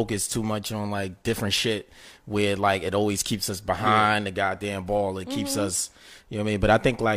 focus too much on like different shit, where like it always keeps us behind yeah. the goddamn ball. It keeps mm-hmm. us, you know what I mean. But I think like